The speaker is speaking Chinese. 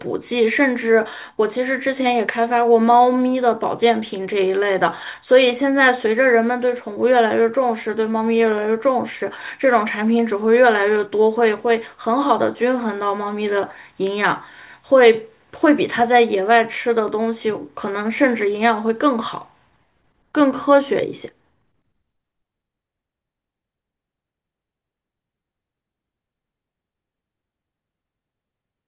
补剂，甚至我其实之前也开发过猫咪的保健品这一类的。所以现在随着人们对宠物越来越重视，对猫咪越来越重视，这种产品只会越来越多，会会很好的均衡到猫咪的营养，会会比它在野外吃的东西可能甚至营养会更好，更科学一些。